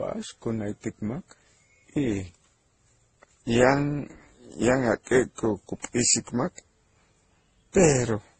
b'a'ax kunaaytik mak y yan yan kup'i'ixik mak, pero